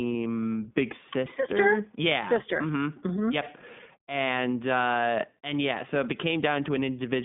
Team Big Sister. Sister. Yeah. Sister. Mm-hmm. Mm-hmm. Yep. And uh, and yeah, so it came down to an